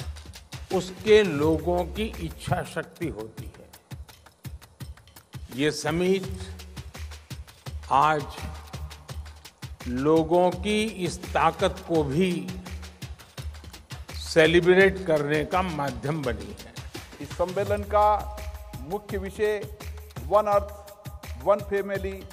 उसके लोगों की इच्छा शक्ति होती है ये समिट आज लोगों की इस ताकत को भी सेलिब्रेट करने का माध्यम बनी है इस सम्मेलन का मुख्य विषय वन अर्थ वन फैमिली